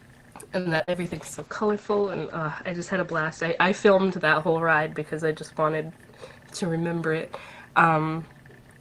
and that everything's so colorful and uh, I just had a blast. I, I filmed that whole ride because I just wanted to remember it. Um,